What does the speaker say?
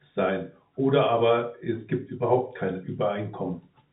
sein, oder aber es gibt überhaupt kein Übereinkommen.